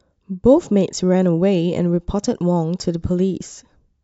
both maids ran away and reported Wong to the police